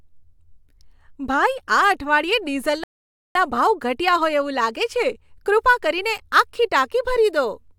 ભાઈ, આ અઠવાડિયે ડીઝલના ભાવ ઘટ્યા હોય એવું લાગે છે. કૃપા કરીને આખી ટાંકી ભરી દો.